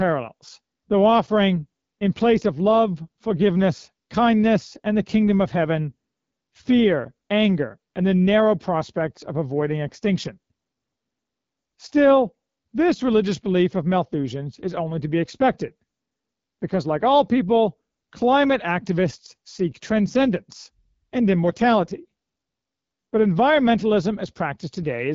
parallels, though offering, in place of love, forgiveness, kindness, and the kingdom of heaven, fear, anger, and the narrow prospects of avoiding extinction. Still, this religious belief of Malthusians is only to be expected, because, like all people, climate activists seek transcendence and immortality. But environmentalism as practiced today is